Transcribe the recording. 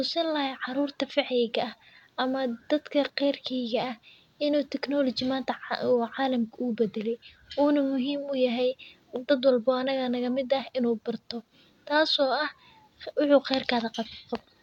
tusinlahay carurta faceyga ah ama dadka qerkeyga ah inu technology manta u calamk u badale una muhim u yahay u dad walbo anaga naga mid ah u barto tas o ah wxu qerkaga qabo qab.